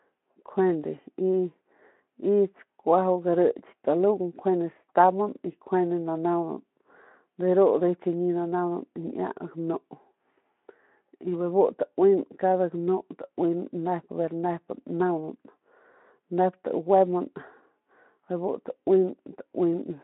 nkjuande y tsakuaju gariky talung kjuande tsataunban y kjuande nanaunan de ru ndujuy ciñi nanaunan niña ganu y bebu tauin kada ganu tauin nep ver nep naunan nep taguemban ntebat